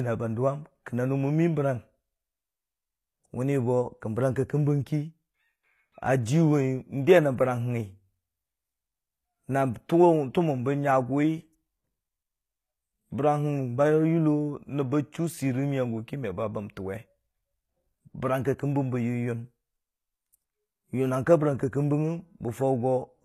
a bandwam kə na nʊ mən mii bərang, mənni bo kən bərang ka kəmbang ki ajiwʊ n'diye rə bərang hən gə na tʊ mən bə nya gʊwi, bərang hə ba yʊlo na nəb ba chuu sɨrəmi agʊ ki, me ba bəmtʊwe, bərang ka kəmbəng bə yonyəng yonang ka bərang ka kəmbəngngə bə fao go